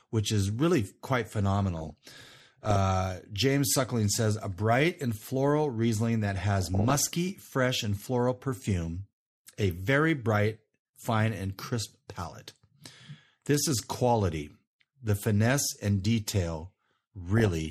which is really quite phenomenal. Uh, James Suckling says a bright and floral Riesling that has musky, fresh, and floral perfume, a very bright, fine, and crisp palate. This is quality. The finesse and detail really